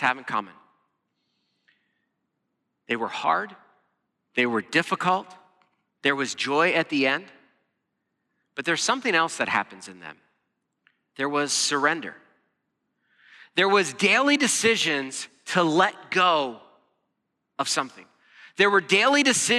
have in common they were hard, they were difficult, there was joy at the end, but there's something else that happens in them. There was surrender. There was daily decisions to let go of something. There were daily decisions